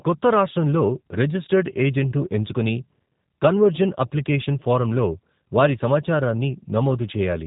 కొత్త రాష్ట్రంలో రిజిస్టర్డ్ ఏజెంట్‌ను ఎంచుకుని కన్వర్జన్ అప్లికేషన్ ఫారంలో వారి సమాచారాన్ని నమోదు చేయాలి.